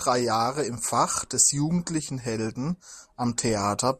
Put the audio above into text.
drei Jahre im Fach des jugendlichen Helden am Theater